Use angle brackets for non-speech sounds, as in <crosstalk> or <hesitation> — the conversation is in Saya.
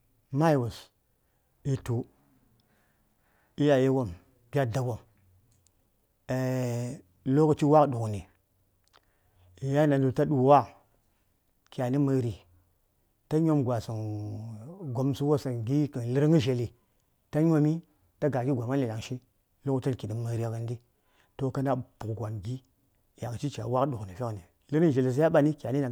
<hesitation> mayi wos yitu iyaye wopm gya dawomp lokaci wadugəni yan daŋ tu ta du wa kyani məri ta nyom gwasəŋ gomtsə wos ɗan gi ehh lərəŋ zhali ta nyomi ta gaki gommən a lyaŋshi lokaces kinə məri ghəndi to kyani kana puk gwan gi yanshi ca wakdughəni kawai lərəŋ zheles ya ɓani kyani ɗaŋ